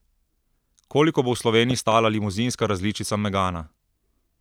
Koliko bo v Sloveniji stala limuzinska različica megana?